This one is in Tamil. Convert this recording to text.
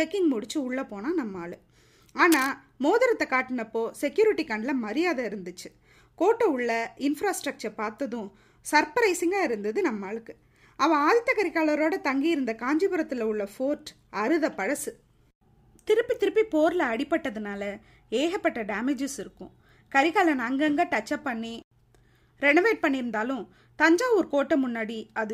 செக்கிங் முடித்து உள்ளே போனால் நம்ம ஆள் ஆனால் மோதிரத்தை காட்டினப்போ செக்யூரிட்டி கண்ணில் மரியாதை இருந்துச்சு கோட்டை உள்ள இன்ஃப்ராஸ்ட்ரக்சர் பார்த்ததும் சர்ப்ரைசிங்காக இருந்தது நம்ம ஆளுக்கு அவன் ஆதித்த கரிகாலரோட தங்கியிருந்த காஞ்சிபுரத்தில் உள்ள ஃபோர்ட் அறுத பழசு திருப்பி திருப்பி போரில் அடிப்பட்டதுனால ஏகப்பட்ட டேமேஜஸ் இருக்கும் கரிகாலன் அங்கங்கே டச்சப் பண்ணி ரெனோவேட் பண்ணியிருந்தாலும் தஞ்சாவூர் கோட்டை முன்னாடி அது